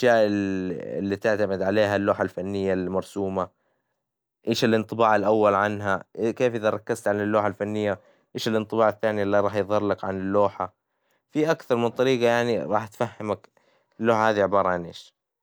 اللي تعتمد عليها اللوحة الفنية المرسومة، إيش الانطباع الأول عنها؟ كيف إذا ركزت على اللوحة الفنية إيش الانطباع الثاني اللي راح يظهر لك عن اللوحة؟ في أكثر من طريقة يعني راح تفهمك اللوحة هذي عبارة عن إيش.